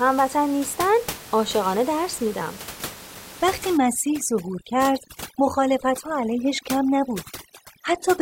هموطن نیستن عاشقانه درس میدم. وقتی مسیح ظهور کرد مخالفت ها علیهش کم نبود. حتی به